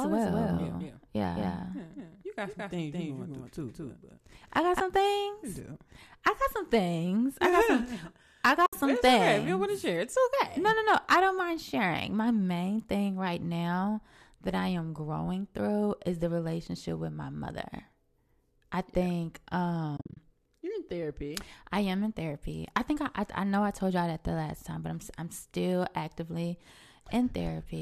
is well. Yeah. Yeah. Yeah. You got some things you're going through too, but I got some things. I got some things. I got some I got something. it's Okay. If you want to share, it's okay. No, no, no. I don't mind sharing. My main thing right now that I am growing through is the relationship with my mother. I think um you're in therapy. I am in therapy. I think I, I, I know I told y'all that the last time, but I'm I'm still actively in therapy,